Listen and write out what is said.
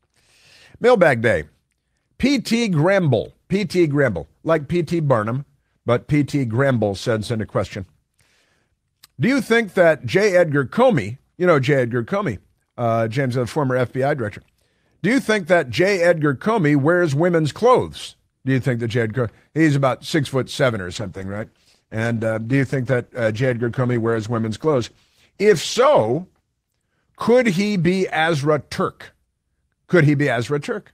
Mailbag Day. P.T. Gramble. P.T. Gramble. Like P.T. Barnum, but P.T. Gramble sends in a question. Do you think that J. Edgar Comey, you know J. Edgar Comey, uh, James, the former FBI director, do you think that J. Edgar Comey wears women's clothes? Do you think that J. Edgar, he's about six foot seven or something, right? And uh, do you think that uh, J. Edgar Comey wears women's clothes? If so, could he be Azra Turk? Could he be Azra Turk?